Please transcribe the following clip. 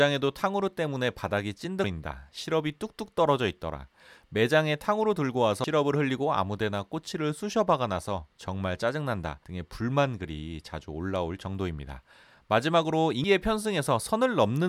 매장에도 탕후루 때문에 바닥이 찐득거린다. 시럽이 뚝뚝 떨어져 있더라. 매장에 탕후루 들고 와서 시럽을 흘리고 아무데나 꼬치를 쑤셔박아 나서 정말 짜증난다. 등의 불만 글이 자주 올라올 정도입니다. 마지막으로 인기의 편승에서 선을 넘는